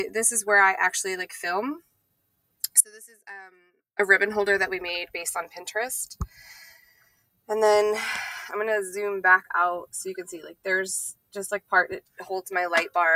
this is where I actually like film so a ribbon holder that we made based on Pinterest. And then I'm gonna zoom back out so you can see like there's just like part that holds my light bar.